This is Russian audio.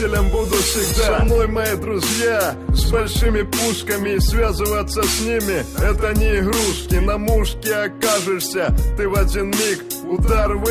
буду всегда Со мной мои друзья с большими пушками связываться с ними это не игрушки На мушке окажешься ты в один миг Удар,